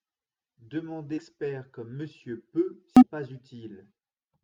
Demandez experts comme Monsieur Peu si pas utiles